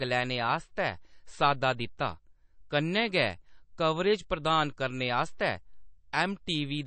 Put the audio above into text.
लैने आस्तै साद्दा दित्ता, कन्नै गै कवरेज प्रदान करने आस्तै एमटीवी